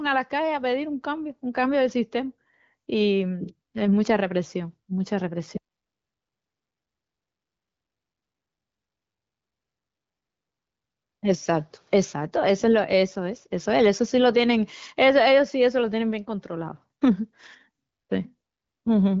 a las calles a pedir un cambio, un cambio del sistema. Y mm, es mucha represión, mucha represión. Exacto, exacto, eso es lo, eso es, eso es, eso sí lo tienen, eso, ellos sí eso lo tienen bien controlado. Sí. Ujú.